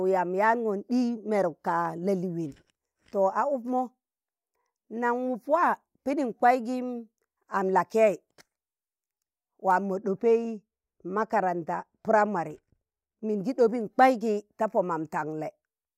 yamb yaang̣on ɗii mẹeụk ka la'liin to a ukmo naṇ upwa pidin kwaikiin am lakei, waamo ɗopẹi makaranta puramari min gi ɗopin kwai ki ta po mam taṇle,